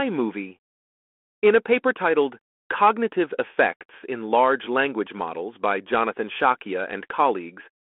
movie. In a paper titled Cognitive Effects in Large Language Models by Jonathan Shakia and colleagues,